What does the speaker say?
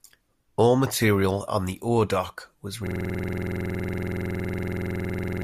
All material on the ore dock was